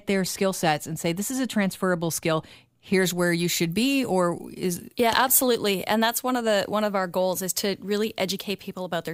their skill sets and say, "This is a transferable skill here's where you should be or is yeah absolutely and that's one of the one of our goals is to really educate people about their